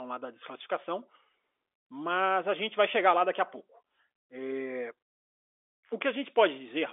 lá da desclassificação, mas a gente vai chegar lá daqui a pouco. É, o que a gente pode dizer,